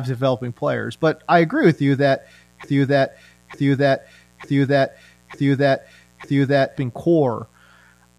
developing players. But I agree with you that core